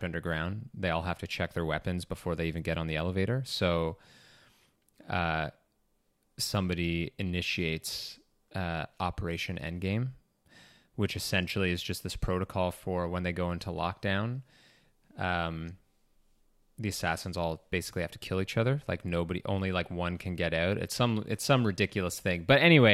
underground they all have to check their weapons before they even get on the elevator so uh, somebody initiates uh, Operation Endgame, which essentially is just this protocol for when they go into lockdown. Um, the assassins all basically have to kill each other. Like nobody, only like one can get out. It's some, it's some ridiculous thing. But anyway,